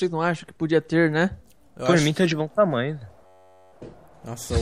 não acham que podia ter, né? Eu Por acho... mim tá de bom tamanho. Né? Nossa,